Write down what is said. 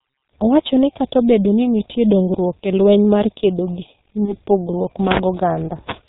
Owacho ni kata obedo ni nitie dongruok e lweny mar kedo gi pogruok mag oganda,